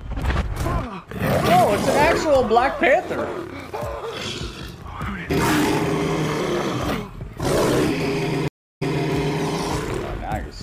Oh, it's an actual Black Panther.